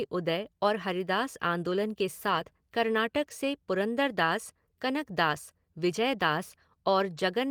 उदय और हरिदास आंदोलन के साथ कर्नाटक से पुरंदरदास, कनकदास, विजयदास और